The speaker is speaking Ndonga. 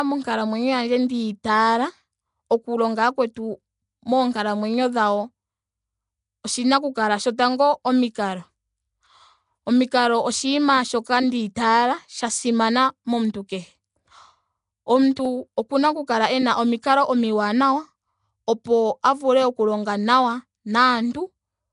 monkalamwenyo yandje ndiitaala oku longa yakwetu moonkalamwenyo dhawo oshina oku kala shotango omikalo. Omikalo oshinima shoka nditaala sha simana momuntu kehe. Omuntu okuna oku kala ena omikalo omiwanawa opo a vule oku longa nawa naantu